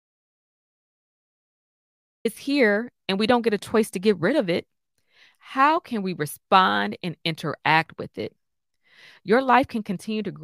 do it's here and we don't get a choice to get rid of it. How can we respond and interact with it? Your life can continue to